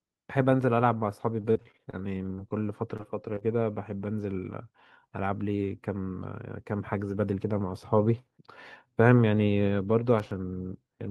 بحب انزل العب مع اصحابي بدل يعني من كل فتره لفتره كده بحب انزل العب لي كام كام حجز بدل كده مع اصحابي فاهم يعني برضو عشان